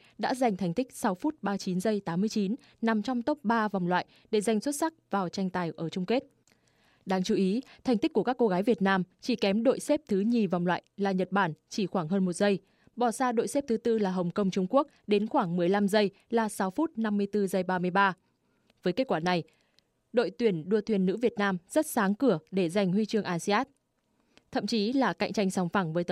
đã giành thành tích 6 phút 39 giây 89 nằm trong top 3 vòng loại để giành xuất sắc vào tranh tài ở chung kết. Đáng chú ý, thành tích của các cô gái Việt Nam chỉ kém đội xếp thứ nhì vòng loại là Nhật Bản chỉ khoảng hơn một giây. Bỏ xa đội xếp thứ tư là Hồng Kông Trung Quốc đến khoảng 15 giây là 6 phút 54 giây 33. Với kết quả này, đội tuyển đua thuyền nữ Việt Nam rất sáng cửa để giành huy chương ASEAN. Thậm chí là cạnh tranh sòng phẳng với tấm